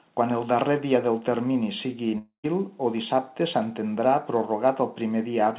Quan el darrer dia del termini sigui inhàbil o dissabte s'entendrà prorrogat al primer dia